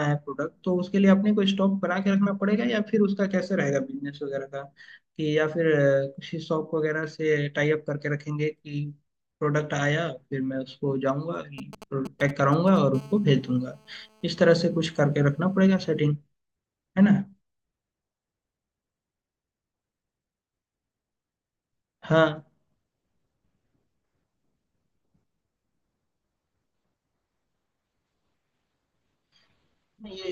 है प्रोडक्ट तो उसके लिए अपने को स्टॉक बना के रखना पड़ेगा या फिर उसका कैसे रहेगा बिजनेस वगैरह का कि या फिर अ, किसी शॉप वगैरह से टाई अप करके रखेंगे कि प्रोडक्ट आया फिर मैं उसको जाऊंगा पैक कराऊंगा और उनको भेज दूंगा इस तरह से कुछ करके रखना पड़ेगा सेटिंग है ना हाँ ये